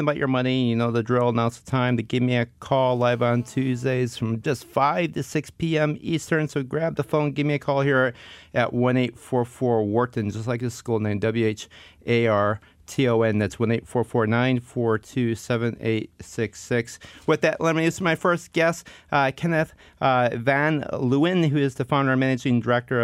about your money. You know the drill. Now's the time to give me a call live on Tuesdays from just 5 to 6 p.m. Eastern. So grab the phone, give me a call here at 1 844 Wharton, just like the school name, W H A R T-O-N. That's one 844 With that, let me introduce my first guest, uh, Kenneth uh, Van Leeuwen, who is the founder and managing director